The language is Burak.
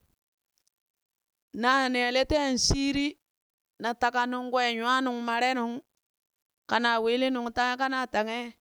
naa neele teen shiiri, na taka nunkwee nywaa nung mare nung kanaa wiili nungtanghe kana tanghe.